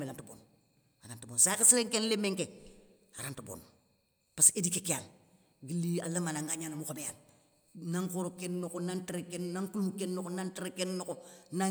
lanta bono, aranta bono, sakha siré nkén lémé nké, aranta bono passkeu éduké ké yani, guili a lamané, anga gnana mokhobéya, na nkhoro kén nokho, na ntéré kén nokho, na kouloumou kén nokho na ntéré kén nokho na